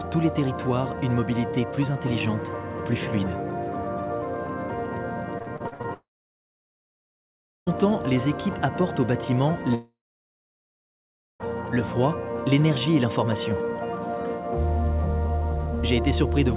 tous les territoires une mobilité plus intelligente, plus fluide. longtemps, les équipes apportent aux bâtiments le froid l'énergie et l'information. J'ai été surpris de